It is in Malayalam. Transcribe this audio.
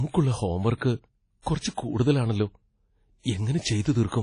നമുക്കുള്ള ഹോംവർക്ക് കുറച്ച് കൂടുതലാണെല്ലോ. എങ്ങനെ ചെയ്തു തീർക്കും